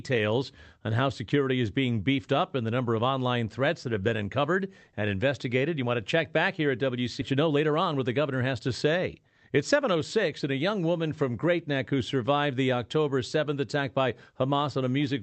details on how security is being beefed up and the number of online threats that have been uncovered and investigated. You want to check back here at WCBS. let you know later on what the governor has to say. It's 706, and a young woman from Great Neck who survived the October 7th attack by Hamas on a music